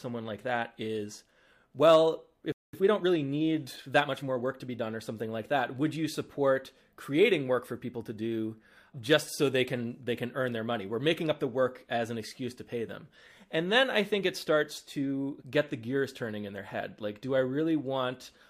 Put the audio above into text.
someone like that is well, if we don't really need that much more work to be done or something like that, would you support creating work for people to do just so they can they can earn their money? We're making up the work as an excuse to pay them. And then I think it starts to get the gears turning in their head. Like, do I really want